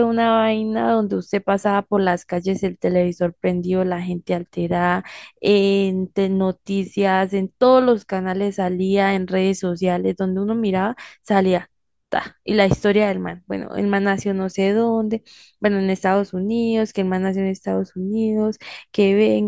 una vaina donde usted pasaba por las calles, el televisor prendido, la gente alterada, en te- noticias, en todos los canales salía, en redes sociales, donde uno miraba, salía. ta, Y la historia del man. Bueno, el man nació no sé dónde bueno, en Estados Unidos, que el man nació en Estados Unidos, que venga,